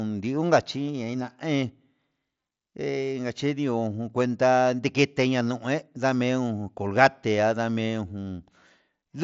ndiunkachí ñainaé, he achedio cuenta dike teñuu nuu né ndame un ngate ndame